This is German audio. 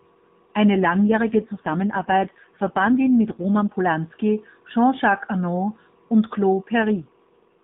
Eine langjährige Zusammenarbeit verband ihn mit Roman Polański, Jean-Jacques Annaud und Claude Berri.